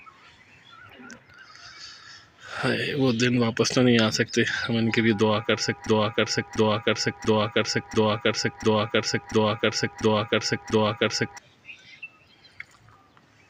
हाय वो दिन वापस तो नहीं आ सकते हम इनके लिए दुआ कर सकते